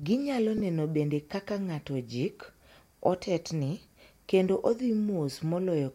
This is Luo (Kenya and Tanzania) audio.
Ginyalo neno bende ka ng'ato ojik, otetni, kendo odhi mos moloyo